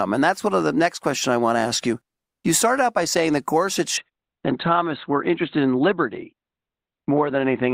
And that's one of the next question I want to ask you. You started out by saying that Gorsuch and Thomas were interested in liberty more than anything